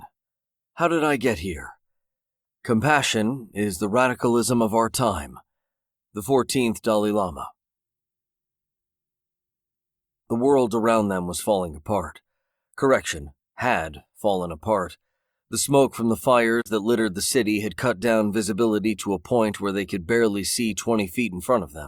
How Did I Get Here? Compassion is the radicalism of our time. The 14th Dalai Lama. The world around them was falling apart. Correction, had fallen apart. The smoke from the fires that littered the city had cut down visibility to a point where they could barely see 20 feet in front of them.